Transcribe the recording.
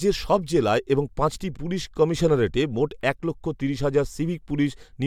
সব জেলায় এবং পাঁচটি পুলিস কমিশনারেটে মোট এক লক্ষ তিরিশ হাজার সিভিক পুলিস